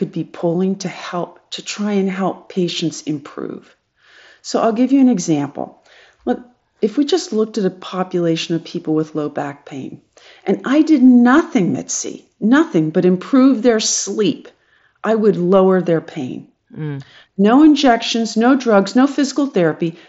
be pulling to help, to try and help patients improve. So, I'll give you an example. Look, if we just looked at a population of people with low back pain, and I did nothing, Mitzi, nothing but improve their sleep, I would lower their pain. Mm. No injections, no drugs, no physical therapy,